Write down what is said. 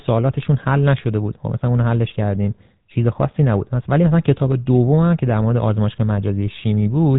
سوالاتشون حل نشده بود خب مثلا اون حلش کردیم چیز خاصی نبود مثلا ولی مثلا کتاب دومم که در مورد آزمایشگاه مجازی شیمی بود